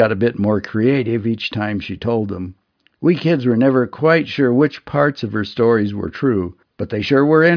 got a bit more creative each time she told them. We kids were never quite sure which parts of her stories were true, but they sure were